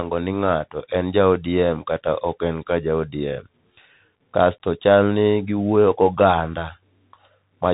ni ng'ato en ja ODM kata ok en ka ja ODM. Kasto chalni giwuoyo goganda ma